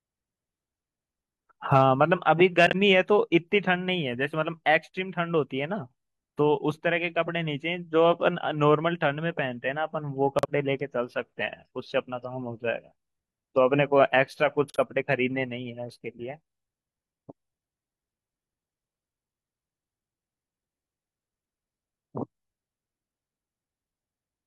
हाँ मतलब अभी गर्मी है तो इतनी ठंड नहीं है जैसे मतलब एक्सट्रीम ठंड होती है ना तो उस तरह के कपड़े नहीं चाहिए जो अपन नॉर्मल ठंड में पहनते हैं ना अपन वो कपड़े लेके चल सकते हैं उससे अपना काम हो जाएगा तो अपने को एक्स्ट्रा कुछ कपड़े खरीदने नहीं है उसके लिए